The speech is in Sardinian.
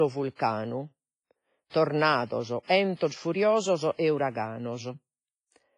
o vulcanu, tornados, 'entos furiosos e uraganos,